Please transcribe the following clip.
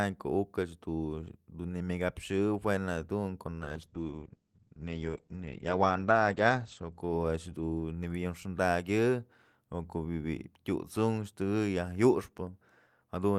ko'o uk dun nyëmëkaxyë jue nak dun nëawandakyë a'ax o ko'o 'ax dun nëwi'inxondakyë o ko'o bi'i tyut's unk tëkëy yaj yuxpë jadun